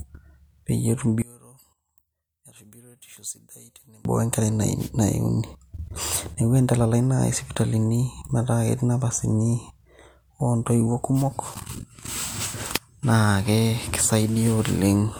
peyie etum bioto ashu biotisho tenebo wenkerai naiuni neeku tenitalalai naaji isipitalini metaa ketii inapasini ontoiwuo kumok naake kisaidia oleng